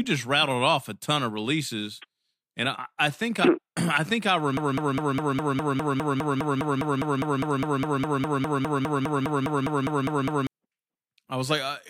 just rattled off a ton of releases, and I, I think I, I think I remember I was like, uh,